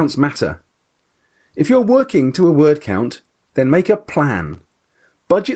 counts matter. If you're working to a word count, then make a plan. Budget